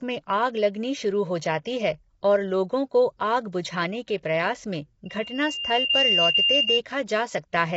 में आग लगनी शुरू हो जाती है और लोगों को आग बुझाने के प्रयास में घटनास्थल पर लौटते देखा जा सकता